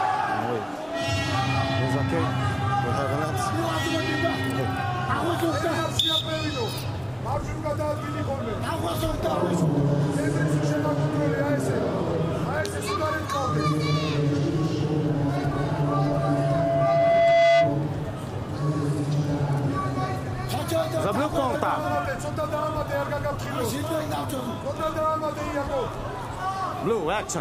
Zablokową tam. Blue, action.